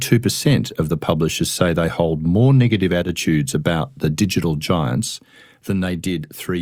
72% of the publishers say they hold more negative attitudes about the digital giants than they did three